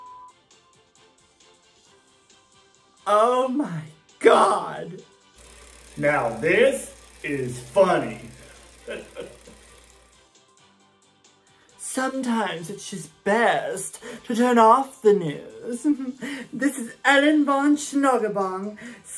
Oh my god! Now this is funny. Sometimes it's just best to turn off the news. this is Ellen von Schnoggebong